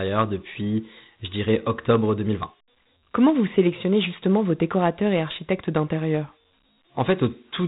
d'intérieur depuis je dirais octobre 2020. Comment vous sélectionnez justement vos décorateurs et architectes d'intérieur En fait, au tout